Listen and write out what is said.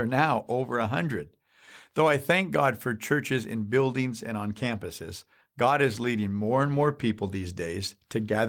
are now over a 100. Though I thank God for churches in buildings and on campuses, God is leading more and more people these days to gather